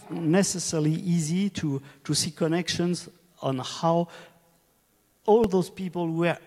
necessarily easy to, to see connections on how all those people were